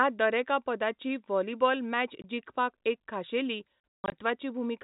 दरेका पदाची volleyball match जिखपाक एक खाशेली, म्हत्वाची भुमिका